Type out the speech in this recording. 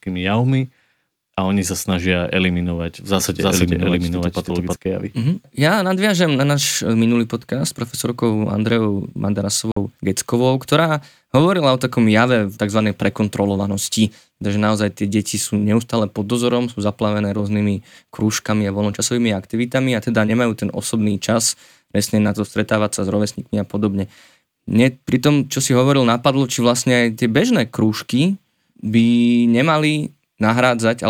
javmi a oni sa snažia eliminovať, v zásade eliminovať tieto patologické javy. Mm-hmm. Ja nadviažem na náš e, minulý podcast s profesorkou Andreou Mandarasovou Geckovou, ktorá hovorila o takom jave v tzv. prekontrolovanosti, že naozaj tie deti sú neustále pod dozorom, sú zaplavené rôznymi krúžkami a voľnočasovými aktivitami a teda nemajú ten osobný čas presne na to stretávať sa s rovesníkmi a podobne. Mne pri tom, čo si hovoril, napadlo, či vlastne aj tie bežné krúžky by nemali nahrádzať